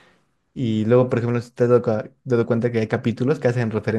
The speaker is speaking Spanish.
Y luego, por ejemplo, si te has dado cua- dado cuenta que hay capítulos que hacen